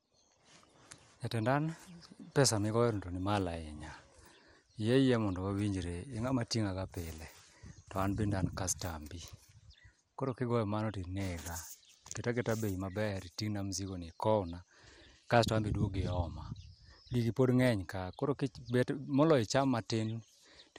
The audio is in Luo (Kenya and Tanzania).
Jatenda an pesa migoyono to nimalo ahinya yie ayieya mondo wawinjre ing'ama ting'aga pile to an bende an kastambi koro kigoyo mano tinega, ket aketa bei maber titing'na mzigoni ikowna kasto an be iduog ioma, gigi pod ng'eny ka koro moloyo icham matin